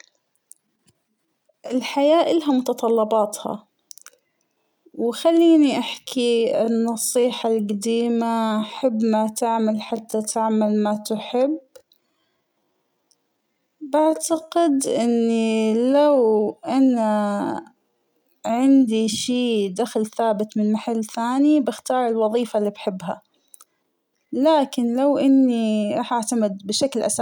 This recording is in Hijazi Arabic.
الحياة إلها متطلباتها ، وخلينى أحكى نصيحة قديمة: حب ما تعمل حتى تعمل ما تحب ، أعتقد إنى لو انا عندى شى دخل ثابت من محل ثانى بختارالوظيفة اللى بحبها ، لكن لو أنى بعتمد بشكل